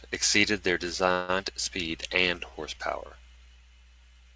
exceeded their designed speed and horsepower.